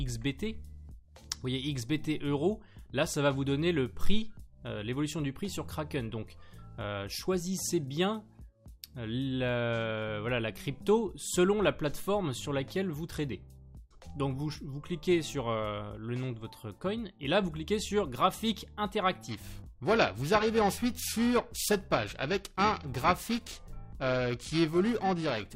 XBT. Vous voyez, XBT Euro. Là, ça va vous donner le prix, l'évolution du prix sur Kraken. Donc, choisissez bien la, voilà, la crypto selon la plateforme sur laquelle vous tradez. Donc vous, vous cliquez sur euh, le nom de votre coin et là vous cliquez sur graphique interactif. Voilà, vous arrivez ensuite sur cette page avec un graphique euh, qui évolue en direct.